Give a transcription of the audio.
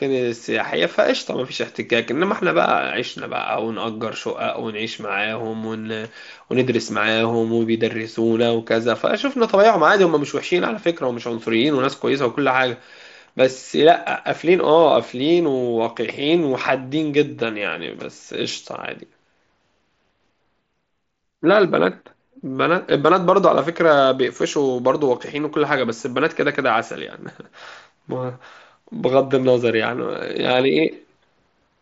السياحيه فقشطه ما فيش احتكاك انما احنا بقى عشنا بقى ونأجر شقق ونعيش معاهم ون... وندرس معاهم وبيدرسونا وكذا فشفنا طبيعهم عادي هم مش وحشين على فكره ومش عنصريين وناس كويسه وكل حاجه بس لا قافلين اه قافلين ووقحين وحادين جدا يعني بس قشطه عادي لا البنات البنات البنات برضه على فكرة بيقفشوا برضه وقحين وكل حاجة بس البنات كده كده عسل يعني ما- بغض النظر يعني يعني ايه